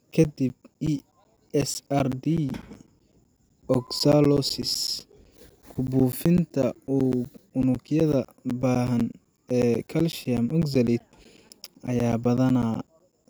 Ka dib ESRD, oxalosis (ku-buufinta unugyada baahsan ee calcium oxalate) ayaa badanaa